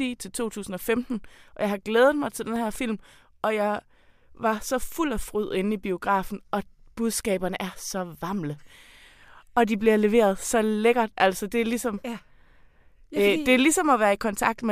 til 2015. Og jeg har glædet mig til den her film. Og jeg var så fuld af fryd inde i biografen, og budskaberne er så varmle. Og de bliver leveret så lækkert. Altså, det er ligesom... Ja Ja, fordi... Øh, det er ligesom at være i kontakt med